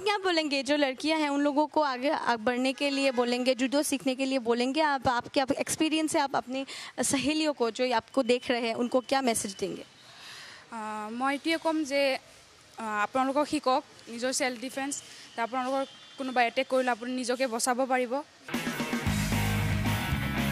क्या बोलेंगे जो लड़कियां हैं उन लोगों को आगे बढ़ने के लिए बोलेंगे जुडो सीखने के लिए बोलेंगे आप आपके आप एक्सपीरियंस से आप अपनी सहेलियों को जो आपको देख रहे हैं उनको क्या मैसेज देंगे मैं ये कम जो आप लोग নিজৰ চেল্ফ सेल्फ डिफेन्स কোনোবা এটেক কৰিলে আপুনি पड़े